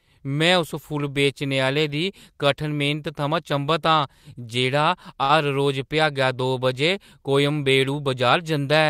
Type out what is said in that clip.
में उस फुल्ल बेचने आह्‌ले दी कठन मेह्‌नता थमां चंभत आं जेह्‌ड़ा हर रोज भ्यागा दो बजे कोयंबेडू बजार जंदा